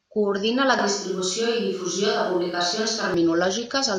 Coordina la distribució i difusió de publicacions terminològiques al